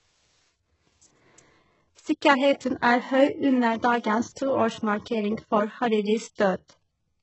Sikkerheten er høy under dagens toårsmarkering for Hariris død.